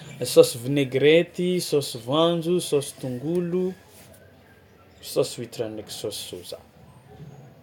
Saosy vinaigrety, saosy voanjo, saosy tongolo, saosy huitre ndraiky saosy soja.